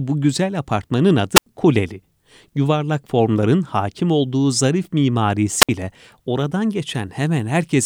bu güzel apartmanın adı Kuleli yuvarlak formların hakim olduğu zarif mimarisiyle oradan geçen hemen herkesin